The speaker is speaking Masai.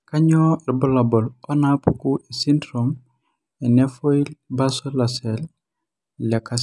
Kainyio irbulabul onaapuku esindirom eNevoid basal ocell